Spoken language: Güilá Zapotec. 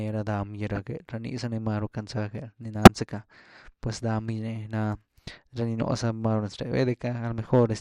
néh ra dáham gy gehel, rá ni iza ni máru clandzaa gehel, nii nan zacka pues daham gy ni nii na, ra ni núhza máru nez ré bayde maru mejor